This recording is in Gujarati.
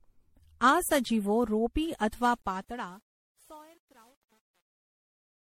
આ સજીવો રોપી અથવા પાતળા સૌઍરક્રાઉટનું કારણ બને છે.